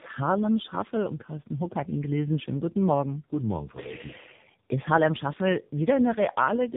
Harlem Shuffle und Carsten Hook hat ihn gelesen. Schönen guten Morgen. Guten Morgen, Frau Welken. Ist Harlem Shuffle wieder eine reale